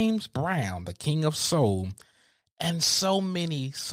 James Brown, the king of soul, and so many so